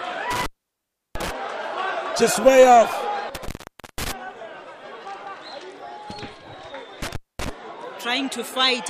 Just way off. Trying to fight